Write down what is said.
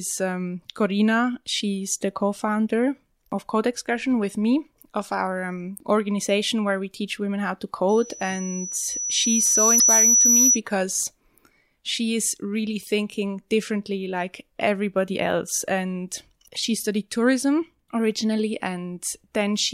um, Corina. She's the co-founder of Code Excursion with me of our um, organization where we teach women how to code, and she's so inspiring to me because she is really thinking differently, like everybody else. And she studied tourism originally, and then